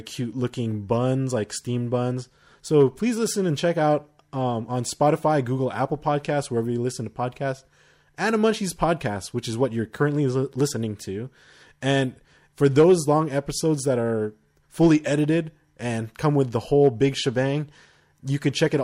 cute looking buns like steamed buns. So please listen and check out um, on Spotify, Google, Apple Podcasts, wherever you listen to podcasts, and a Munchies podcast, which is what you're currently listening to. And for those long episodes that are fully edited and come with the whole big shebang, you can check it